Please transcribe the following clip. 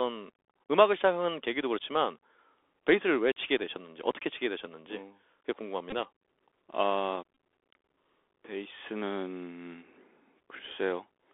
어떤 음악을 시작한 계기도 그렇지만 베이스를 왜 치게 되셨는지 어떻게 치게 되셨는지 음. 그게 궁금합니다. 아 베이스는 글쎄요.